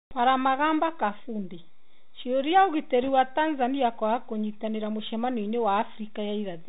Palamagamba Kabudi: ciũria ũgitĩri wa Tanzania kwaga kũnyitanĩra mũcemanio wa Afrika ya irathĩro.